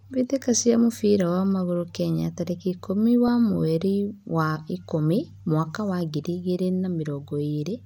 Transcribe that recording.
Mbitika cia mũbira wa magũrũ Kenya tarĩki ikũmi wa mweri wa Ikũmi mwaka wa ngiri igĩrĩ na mĩrongo ĩĩrĩ: